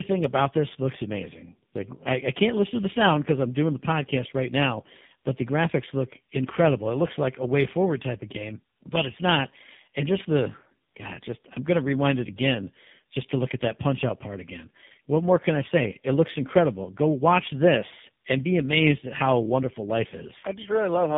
Everything about this looks amazing. The, I, I can't listen to the sound because I'm doing the podcast right now, but the graphics look incredible. It looks like a WayForward type of game, but it's not. And just the, God, just, I'm going to rewind it again just to look at that punch out part again. What more can I say? It looks incredible. Go watch this and be amazed at how wonderful life is. I just really love how